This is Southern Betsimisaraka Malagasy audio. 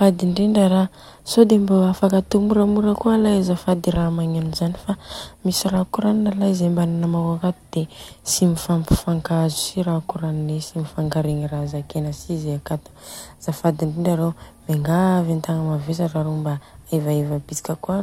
indrindra ara, sôde de mba afaka atô moramora kôa alay azafady i ra magnino zany fa misy ra koranina alay zembany i namako akato de tsy mifampifankahazo si ra koranine tsy mifankarengy ra zakena si ze akato. Azafady indrindra arô mba miangavy antagnamavesatra arô mba aivaiva bitika kôa